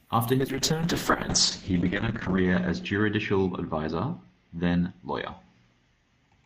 After his return to France, he began a career as juridical advisor, then lawyer.